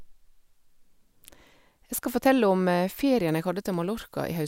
Jeg skal fortelle om ferien jeg hadde til Mallorca i